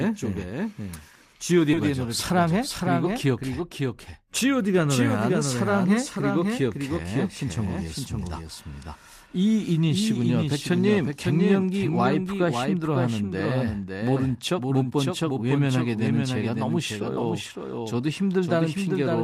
뒤쪽에. 예. god의 가죠. 사랑해, 그리고 기억해. god가 노래한 사랑해, 그리고 기억해. 신청곡이었습니다. 이인희 씨군요. 백천님, 갱년기 와이프가 힘들어 하는데, 모른 척, 못 본 척 외면하게 되는 제가 너무 싫어요. 저도 힘들다는 핑계로